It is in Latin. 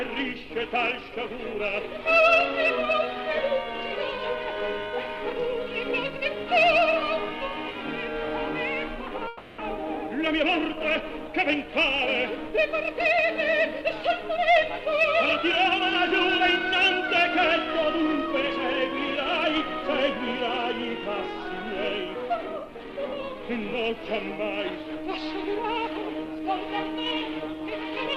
ferrisce tal sciagura. la mia morte, che ben fare? Le partite, le sonnetto! Partiamo la giura innante che dovunque seguirai, seguirai i passi miei. Oh, oh, No, c'è mai. Lascia di là, sforza a me, E ti